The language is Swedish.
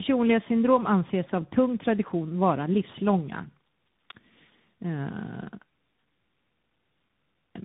Personlighetssyndrom anses av tung tradition vara livslånga. Uh,